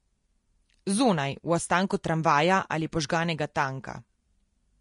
Zunaj, v ostanku tramvaja ali požganega tanka.